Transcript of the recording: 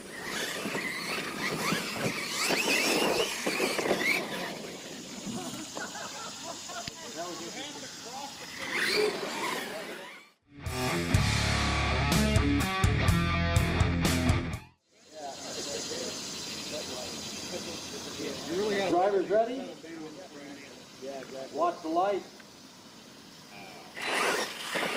is ready. Yeah, exactly. Watch the light.